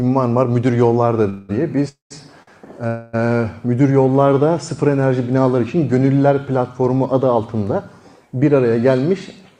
ünvan var müdür yollarda diye. Biz e, müdür yollarda sıfır enerji binalar için gönüllüler platformu adı altında bir araya gelmiş